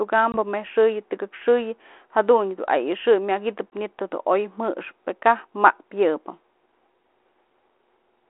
mextukambë mejxëyë tëkëk xëyë, jadun yëdun ayxë myak idëp manytë jedun oy jëxëp pë kaj map yëbë.